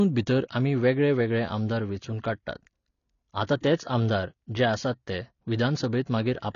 भितर आमी वेगळे वेगळे आमदार वेंचून काडटात. आतां तेच आमदार, जे आसात ते, विधानसभेंत मागीर